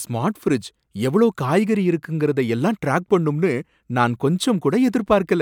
Smart fridge, எவ்ளோ காய்கறி இருக்குங்கிறத எல்லாம் ட்ராக் பண்ணும்னு நான் கொஞ்சம்கூட எதிர்பார்க்கல.